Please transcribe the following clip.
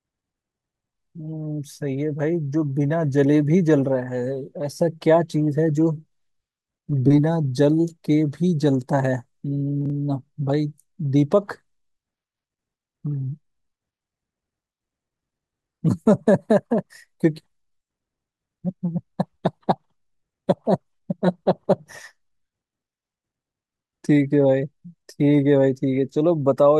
सही है भाई जो बिना जले भी जल रहा है ऐसा क्या चीज है जो बिना जल के भी जलता है हम्म, भाई दीपक हम्म, क्योंकि ठीक है भाई ठीक है भाई ठीक है चलो बताओ